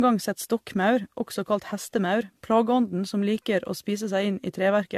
gang sett stokkmaur, også kalt hestemaur, plageånden som liker å spise seg inn i treverket?